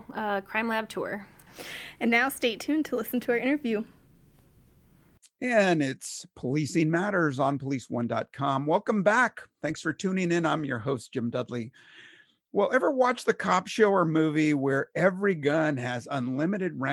uh, crime lab tour. And now stay tuned to listen to our interview. And it's Policing Matters on police1.com. Welcome back. Thanks for tuning in. I'm your host, Jim Dudley. Well, ever watch the cop show or movie where every gun has unlimited